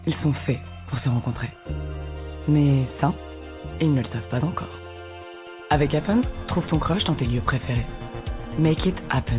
Ils sont faits pour se rencontrer. Mais ça, ils ne le savent pas encore. Avec Happen, trouve ton crush dans tes lieux préférés. Make it happen.